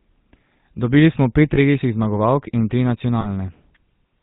Dobili smo pet regijskih zmagovalk in tri nacionalne.